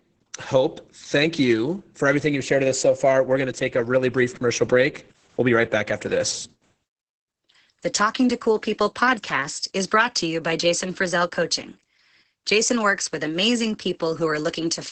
Hope, thank you for everything you've shared with us so far. We're going to take a really brief commercial break. We'll be right back after this. The Talking to Cool People podcast is brought to you by Jason Frizzell Coaching. Jason works with amazing people who are looking to